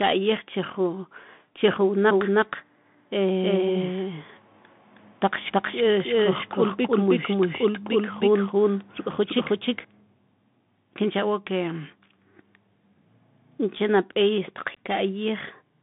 tqka'yij che ju che ju wnaq taq xkuj k'ulb'ik mu xtk'ulb'ik juun ruk' ju chik kinchawa' ke uche nab'ey tiqka'yij